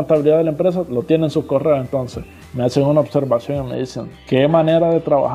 contabilidad de la empresa lo tiene en su correo. Entonces me hacen una observación y me dicen qué manera de trabajar